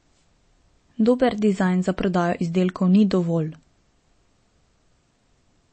Dober dizajn za prodajo izdelkov ni dovolj.